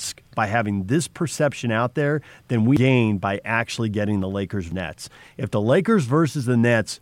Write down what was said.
by having this perception out there than we gain by actually getting the Lakers Nets. If the Lakers versus the Nets